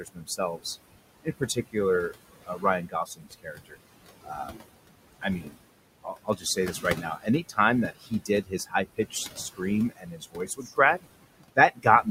themselves, in particular uh, Ryan Gosling's character. Uh, mm-hmm. I mean, I'll, I'll, just say this right now: anytime that he did his high pitched scream and his voice yes. would crack, that got